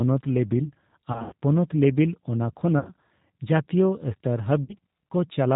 ᱦᱚᱱᱚᱛ ᱞᱮᱵᱮᱞ, ᱟᱨ ᱯᱚᱱᱚᱛ ᱞᱮᱵᱮᱞ ᱚᱱᱟ ᱠᱷᱚᱱᱟ ᱡᱟᱹᱛᱤᱭᱚ ᱥᱛᱚᱨ ᱦᱟᱵᱤᱪ ᱠᱚ ᱪᱟᱞᱟᱣ